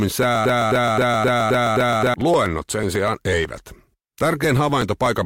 sää luennot sen sijaan eivät. Tärkein havainto paikan